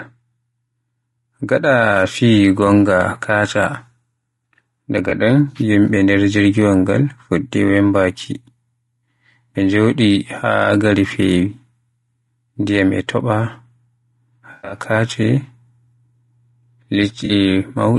gaɗa fiy gonga katca. Daga ɗon yimɓe nder jirgiwal ngal fuɗɗi wembaaki. Be Joɗi haa gari fewi ndiyam e topa raa matche, liɗɗi Mawɗo